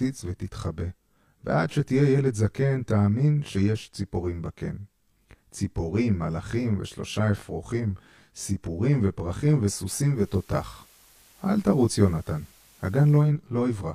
ותתחבא. ועד שתהיה ילד זקן, תאמין שיש ציפורים בקן. ציפורים, מלאכים ושלושה אפרוחים, סיפורים ופרחים וסוסים ותותח. אל תרוץ, יונתן. הגן לא, לא יברח.